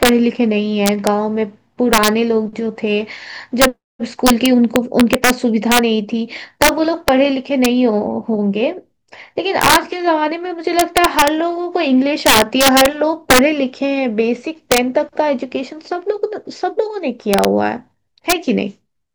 पढ़े लिखे नहीं हैं गांव में पुराने लोग जो थे जब स्कूल की उनको उनके पास सुविधा नहीं थी तब वो लोग पढ़े लिखे नहीं हो, होंगे लेकिन आज के ज़माने में मुझे लगता है हर लोगों को इंग्लिश आती है हर लोग पढ़े लिखे हैं बेसिक टेंथ तक का एजुकेशन सब लोगों ने सब लोगों ने किया हुआ है है कि नहीं